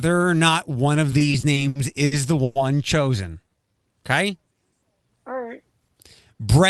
whether or not one of these names is the one chosen. Okay. All right. Brea,